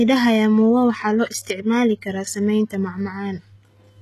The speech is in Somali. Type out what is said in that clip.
Midhaha ya muwa waxaa loo isticmaali karaa sameynta macmacaan.